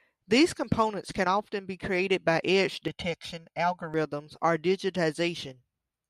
These components can often be created by edge detection algorithms or digitisation.